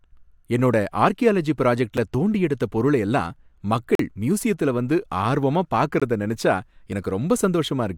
என்னோட ஆர்கியாலஜி பிராஜக்ட்ல தோண்டியெடுத்த பொருள எல்லாம் மக்கள் மியூசியத்துல வந்து ஆர்வமா பாக்குறத நினைச்சா எனக்கு ரொம்ப சந்தோஷமா